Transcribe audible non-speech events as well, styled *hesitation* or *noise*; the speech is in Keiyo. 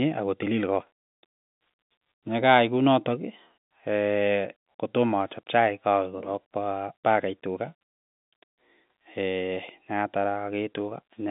ako tilil koot, ny'ekayai kunotok. *hesitation* kotoma achap chaik awe korok pa pakei tuka, *hesitation* ny'akatar akee tuka nya